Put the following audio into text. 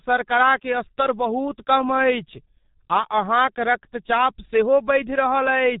शर्करा के स्तर बहुत कम अछि, आ अहाँक रक्तचाप सेहो बढ़ि रहल अछि।